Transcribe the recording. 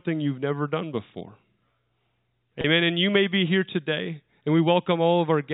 you've never done before. Amen. And you may be here today, and we welcome all of our